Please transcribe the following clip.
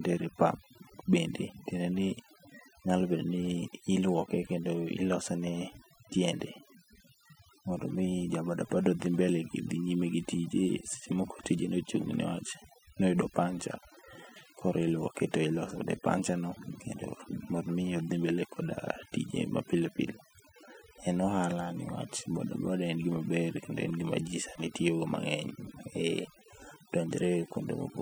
nitiere pump bende tiende ni, nyalo bedo ni iluoke kendo ilosone tiende mondo mi ja boda boda odhi mbele gi tije seche moko tich ne ochung', noyudo puncture koro iIuoke to ilosone puncture no mon do mi odhi mbele bi tije mapile pile. En ohala niwach boda boda en gima ber, en gima ji sani tiyogo mang'eny, eh donjre kuonde mopogore